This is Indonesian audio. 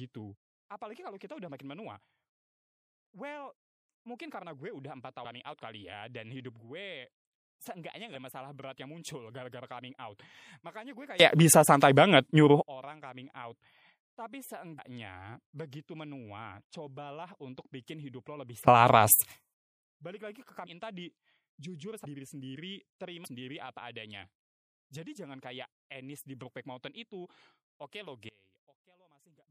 gitu. Apalagi kalau kita udah makin menua. Well, mungkin karena gue udah empat coming out kali ya. Dan hidup gue seenggaknya nggak ada masalah berat yang muncul gara-gara coming out. Makanya gue kayak bisa santai banget nyuruh orang coming out. Tapi seenggaknya begitu menua, cobalah untuk bikin hidup lo lebih selaras. Balik lagi ke coming in tadi, jujur sama diri sendiri, terima sendiri apa adanya. Jadi jangan kayak Ennis di Brokeback Mountain itu, oke okay, lo gay, oke okay, lo masih nggak